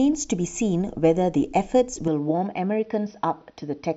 remains to be seen whether the efforts will warm Americans up to the tax